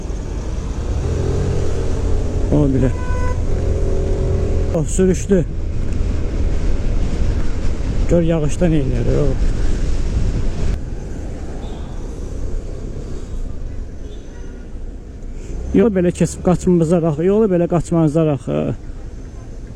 Ola bilər. Oh, sürüşdü. Gör yağışda nə edir o. Oh. yola belə keçib qaçmazlar axı, yola belə qaçmazlar axı.